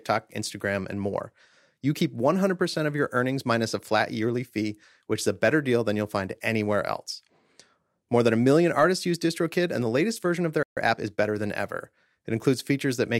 TikTok, Instagram, and more. You keep 100% of your earnings minus a flat yearly fee, which is a better deal than you'll find anywhere else. More than a million artists use DistroKid, and the latest version of their app is better than ever. It includes features that make